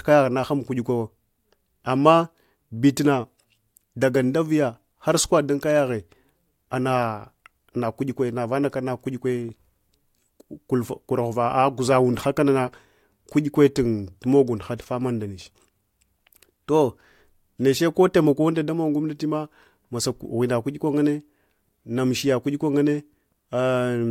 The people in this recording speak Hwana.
bukayaghuna amma bituna ndag nɗavuya harsukohun kay-aghe am ana kui’ kwaya navanakana ku’ikwa kurava guza undo kanana ku’ikwetun mog’ unduho tufama ndeche toh neche kotemoko ɗa mog gomnati ma masa ghuina ku’ikwa nganne, namshiya ku’ikwa nganne.